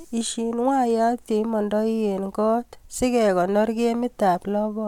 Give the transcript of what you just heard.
Ishii waiyat yeimandi eng kot sikekonor kemitap